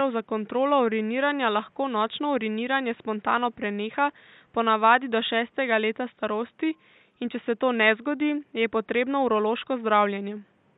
za kontrolo uriniranja lahko nočno uriniranje spontano preneha po navadi do šestega leta starosti, in če se to ne zgodi, je potrebno urološko zdravljenje.